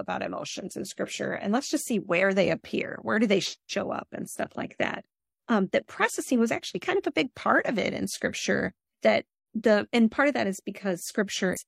about emotions in scripture, and let's just see where they appear, where do they show up, and stuff like that. Um, that processing was actually kind of a big part of it in scripture. That the and part of that is because scripture